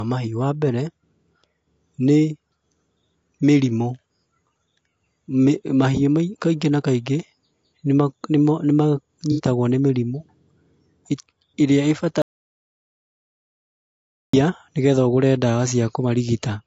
mahiũ. Wambere, nĩ mĩrimũ. Mahiũ kaingĩ na kaingĩ, nĩmanyitagũo nĩ mĩrimũ, ĩrĩa ĩbataraga, mbia nĩgetha ũgũre ndawa cia kũmarigita.